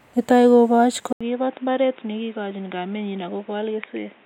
netai kobooch, kokiibat mbaret nekiikochini kamenyin ak koal keswek